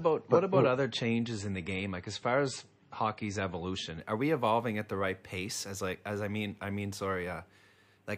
about but, what about other changes in the game? Like as far as hockey's evolution? Are we evolving at the right pace? As like as I mean I mean sorry, uh, like